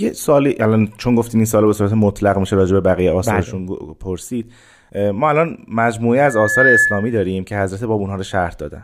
یه سالی الان چون گفتین این سال به صورت مطلق میشه راجع به بقیه آثارشون بله. پرسید ما الان مجموعه از آثار اسلامی داریم که حضرت باب اونها رو شرح دادن